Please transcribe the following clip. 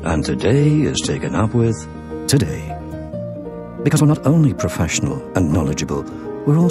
And today is taken up with today. Because we're not only professional and knowledgeable, we're